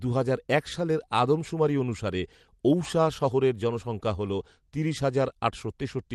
দুহাজার এক সালের আদমশুমারি অনুসারে ঔসা শহরের জনসংখ্যা হল তিরিশ হাজার আটশো তেষট্টি